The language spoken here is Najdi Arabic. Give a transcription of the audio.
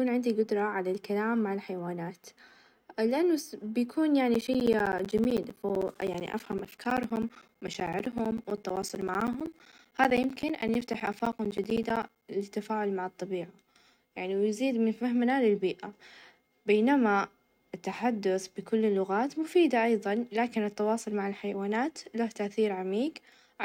عندي قدرة على الكلام مع الحيوانات ؛لإنه-س- بيكون يعني شيء جميل -فو- ،يعني أفهم أفكارهم ،مشاعرهم ، والتواصل معاهم هذا يمكن أن يفتح آفاقٌ جديدة للتفاعل مع الطبيعة، يعني ويزيد من فهمنا للبيئة، بينما التحدث بكل اللغات مفيدة أيظًا، لكن التواصل مع الحيوانات له تأثير عميق